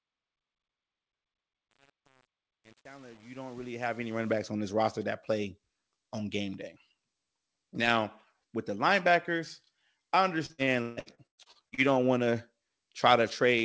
I mean, outside of Mattison and Chandler, you don't really have any running backs on this roster that play on game day. Now, with the linebackers, I understand like you don't want to try to trade